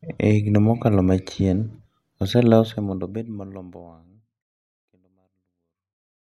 E higni mokalo machiegni oselose mondo obed malombo wang` kendo mar luor.